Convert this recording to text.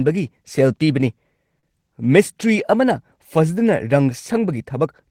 ꯁꯦꯜ ꯄꯤꯕꯅꯤ, ꯃꯤꯁꯇ꯭ꯔꯤ ꯑꯃꯅ ꯐꯖꯗꯅ ꯔꯪ ꯁꯪꯕꯒꯤ ꯊꯕꯛ